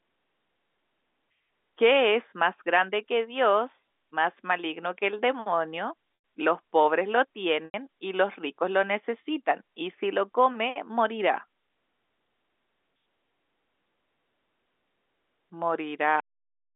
¿Qué es más grande que Dios? Más maligno que el demonio. Los pobres lo tienen y los ricos lo necesitan, y si lo come morirá. Morirá.